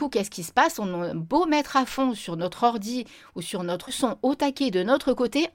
coup, qu'est-ce qui se passe On a beau mettre à fond sur notre ordi ou sur notre son au taquet de notre côté,